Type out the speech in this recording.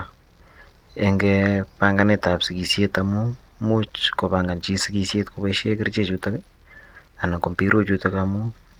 en banganetab sikishet imuch kobangan chi sikishet koboishen kerichechutok ii anan ko mbirochuton ii amun